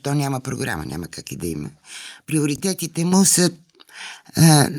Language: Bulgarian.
то няма програма, няма как и да има, приоритетите му са а,